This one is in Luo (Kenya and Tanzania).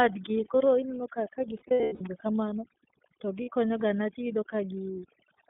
owadgi . koro ineno ka ka gisewinjo kamano to gikonyo ga newach iyudo ka gi